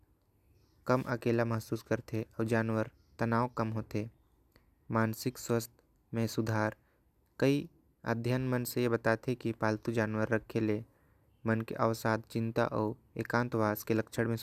कम अकेले महसूस करते आऊ जानवर तनाव कम होते। मानसिक स्वस्थ में सुधार कई अध्ययन मन से बताते की पालतू जानवर रखे ले। सात चिंता आऊ एकांत वास के लक्षण में